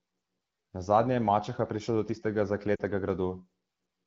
Nazadnje je mačeha prišla do tistega zakletega gradu.